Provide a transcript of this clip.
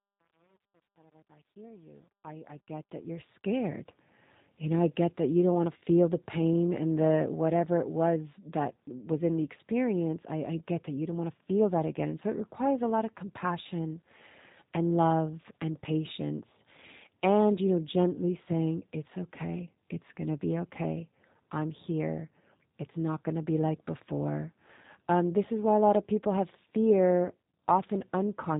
There is this kind of like, I hear you. I, I get that you're scared you know, I get that you don't want to feel the pain and the whatever it was that was in the experience. I, I get that you don't want to feel that again. And so it requires a lot of compassion and love and patience and, you know, gently saying, it's okay. It's going to be okay. I'm here. It's not going to be like before. Um, this is why a lot of people have fear, often